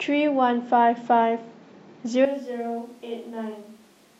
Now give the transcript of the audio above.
three one five five zero zero eight nine